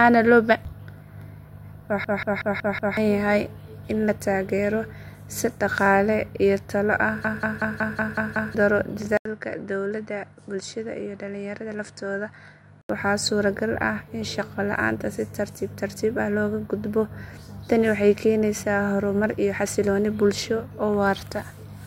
loo yahay in la taageero si dhaqaale iyo talo ah. daro dadaalka dowladda, bulshada, iyo dhalinyarada laftooda, waxaa suuragal ah in shaqo la’aanta si tartiib tartiib ah looga gudbo. Tani waxay keenaysaa horumar iyo xasillooni bulsho oo waarta.